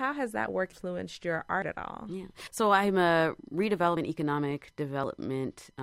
How has that work influenced your art at all? Yeah. So, I'm a redevelopment, economic development